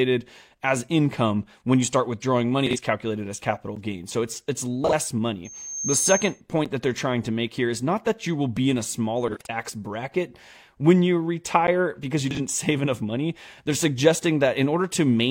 as income when you start withdrawing money. It's calculated as capital gain. So it's it's less money. The second point that they're trying to make here is not that you will be in a smaller tax bracket when you retire because you didn't save enough money. They're suggesting that in order to